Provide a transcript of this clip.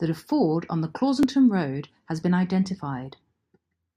that a ford on the Clausentum road has been identified.